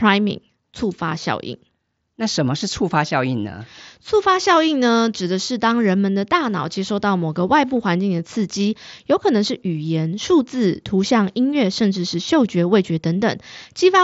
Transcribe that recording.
——priming 触发效应。那什么是触发效应呢？触发效应呢，指的是当人们的大脑接收到某个外部环境的刺激，有可能是语言、数字、图像、音乐，甚至是嗅觉、味觉等等，激发